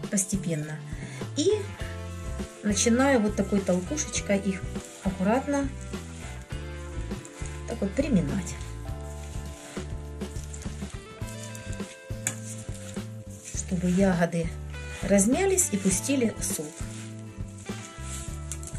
Постепенно. И начинаю вот такой толкушечкой их аккуратно так вот приминать. чтобы ягоды размялись и пустили сок.